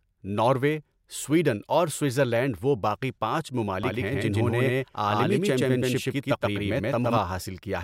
Norway, Sweden اور Switzerland وہ باقی پانچ ممالک ہیں جنہوں نے عالمی چیمپئن شپ کی تقریب میں تمغہ حاصل کیا